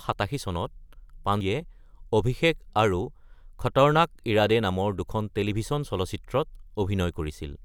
চনত, পাঞ্চোলীয়ে অভিষেক আৰু খটাৰনাক ইৰাদে নামৰ দুখন টেলিভিছন চলচিত্ৰত অভিনয় কৰিছিল।